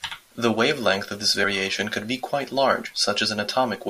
The wavelength of this variation could be quite large such as an atomic